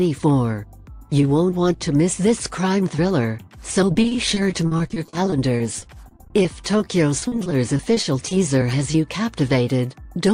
You won't want to miss this crime thriller, so be sure to mark your calendars. If Tokyo Swindler's official teaser has you captivated, don't